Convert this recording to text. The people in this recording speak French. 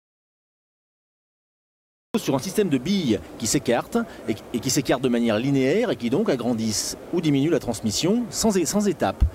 sur un système de billes qui s'écartent et, qui s'écartent de manière linéaire et qui donc agrandissent ou diminuent la transmission sans, sans étape.